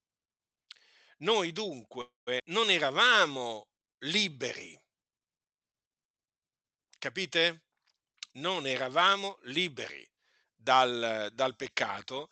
Noi dunque non eravamo liberi. Capite? Non eravamo liberi dal, dal peccato,